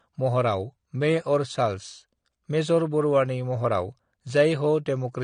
महराव Main Aur Charles, major बरुआनि महराव जय हो डेमोक्रेसी